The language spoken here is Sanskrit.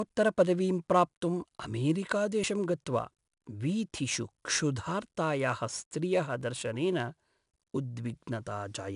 स्नातकोत्तरपदवीं प्राप्तुम् अमेरिकादेशं गत्वा वीथिषु क्षुधार्तायाः स्त्रियः दर्शनेन उद्विग्नता जायते।